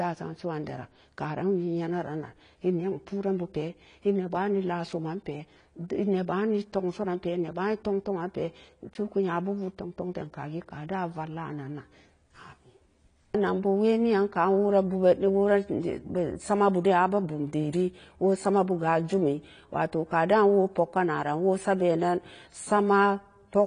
dasam su'uandaran ka ran wee yee nan-nan nan ai nok poo ren bu pee e nee ba e la soman pee e nee ba e tog-tog an pee su'u ku nyabu woo tog-tog den ka kee ka den ma valla na nan amin, anan boo wee mi'an kan wora sama bu den a bee bum deree woo sama bu ga a jumi wato ka da wora puk ka na ran woo sa bee nen sama pok